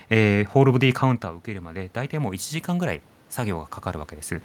えー、ホールボディカウンターを受けるまで、大体もう1時間ぐらい作業がかかるわけです。